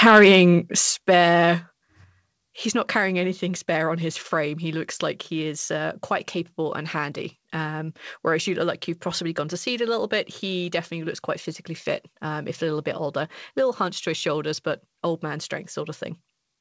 carrying spare he's not carrying anything spare on his frame. He looks like he is uh, quite capable and handy. Um, whereas you look like you've possibly gone to seed a little bit, he definitely looks quite physically fit, um, if a little bit older. A little hunch to his shoulders, but old man strength sort of thing.